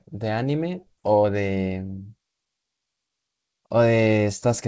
de anime o de, O de estas que